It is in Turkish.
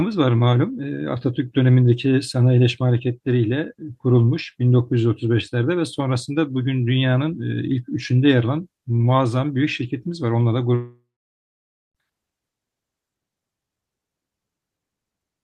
var malum. E, Atatürk dönemindeki sanayileşme hareketleriyle kurulmuş 1935'lerde ve sonrasında bugün dünyanın e, ilk üçünde yer alan muazzam büyük şirketimiz var. Onunla da gurur